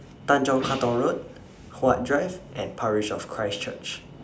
Tanjong Katong Road Huat Drive and Parish of Christ Church